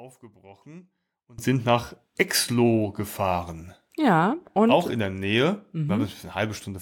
aufgebrochen und sind nach Exlo gefahren. Ja, und. Auch in der Nähe, mhm. war eine halbe Stunde